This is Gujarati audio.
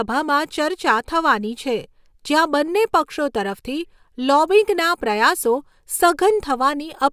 સભામાં ચર્ચા થવાની છે, જ્યાં બંને પક્ષો તરફથી લોબિંગના પ્રયાસો સઘન થવાની